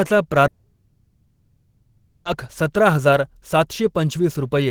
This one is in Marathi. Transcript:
प्रारंभिक लाख सतरा हजार सातशे पंचवीस रुपये